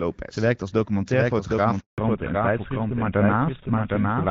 Lopez. Ze werkt als documentairfotograaf kranten en tijdschriften, maar daarnaast maakt ze